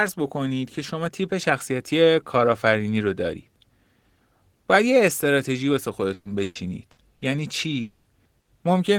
بکنید که شما تیپ شخصیتی کارآفرینی رو دارید. باید یه استراتژی واسه خودتون بچینید. یعنی چی؟ ممکنه